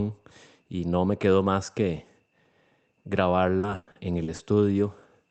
y no me quedó más que grabarla en el estudio